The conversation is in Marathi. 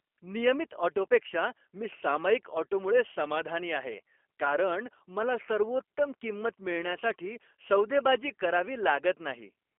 नियमित ऑटोपेक्षा मी सामायिक ऑटोमुळे समाधानी आहे, कारण मला सर्वोत्तम किंमत मिळण्यासाठी सौदेबाजी करावी लागत नाही.